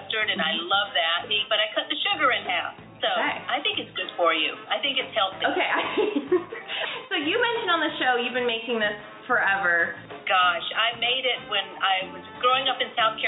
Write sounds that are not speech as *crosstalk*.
custard, and I mm-hmm. love that. But I cut the sugar in half. So okay. I think it's good for you. I think it's healthy. Okay. *laughs* so you mentioned on the show you've been making this forever gosh, I made it when I was growing up in South